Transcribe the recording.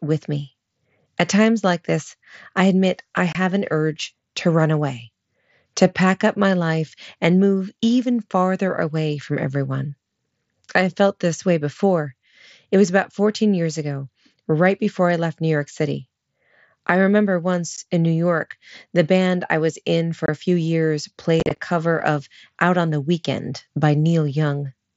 with me. At times like this, I admit I have an urge to run away, to pack up my life and move even farther away from everyone. I have felt this way before. It was about 14 years ago, right before I left New York City. I remember once in New York, the band I was in for a few years played a cover of Out on the Weekend by Neil Young.